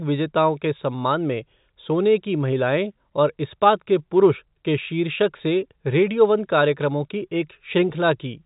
विजेताओं के सम्मान में सोने की महिलाएँ और इस्पात के पुरुष के शीर्षक से रेडियो वन कार्यक्रमों की एक श्रृंखला की।